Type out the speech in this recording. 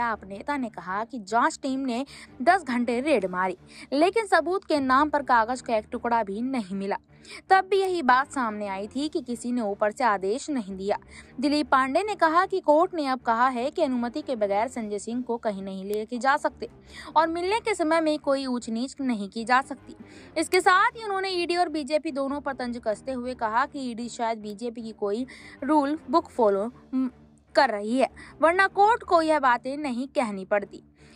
आप नेता ने कहा कि जांच टीम ने 10 घंटे रेड मारी लेकिन सबूत के नाम पर कागज का एक टुकड़ा भी नहीं मिला तब भी यही बात सामने आई थी कि किसी ने ऊपर से आदेश नहीं दिया दिलीप पांडे ने कहा कि कोर्ट ने अब कहा है कि अनुमति के बगैर संजय सिंह को कहीं नहीं लेके जा सकते और मिलने के समय में कोई ऊंच नीच नहीं की जा सकती इसके साथ ही उन्होंने ईडी और बीजेपी दोनों पर तंज कसते हुए कहा कि ईडी शायद बीजेपी की कोई रूल बुक फॉलो कर रही है वरना कोर्ट को यह बातें नहीं कहनी पड़ती